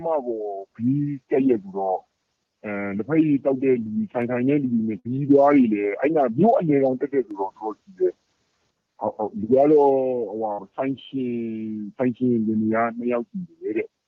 လျက်ဆိုတော့ လက်ဖက်ရည်သောက်တဲ့သူ၊ ဆိုင်ထိုင်တဲ့သူတွေနဲ့ ခရီးသွားတွေနဲ့။ အဲဒီနားက မြို့အလယ်ခေါင် တည့်တည့်ဆိုတော့။ လူကတော့ ဆိုင်ရှင်လင်မယား ၂ ယောက်သေတယ်။